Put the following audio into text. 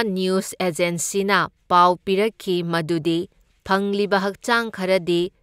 news ꯑꯦꯖꯦꯟꯁꯤꯅ ꯄꯥꯎ ꯄꯤꯔꯛꯈꯤ ꯃꯗꯨꯗꯤ ꯐꯪꯂꯤꯕ ꯍꯛꯆꯥꯡ ꯈꯔꯗꯤ